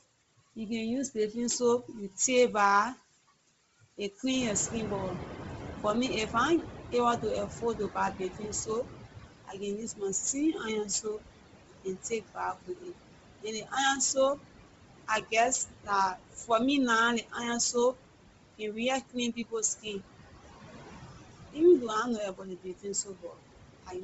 you can use bathing soap, you take bath and clean yor skin, buh for me, if ahn able to afford to buy bathing soap I can use my same iron soap and take bath with it. And ley iron soap, I guess, lah- for me nah dey iron soap can real clean people skin, even though ahn know about the bathing soap, buh I